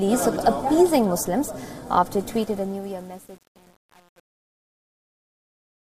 police of appeasing Muslims after tweeted a New Year message in Arabic. The Cologne police also